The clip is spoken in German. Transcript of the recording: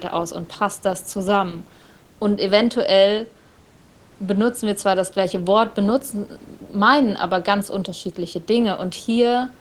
aus und passt das zusammen? Und eventuell benutzen wir zwar das gleiche Wort, benutzen, meinen aber ganz unterschiedliche Dinge. Und hier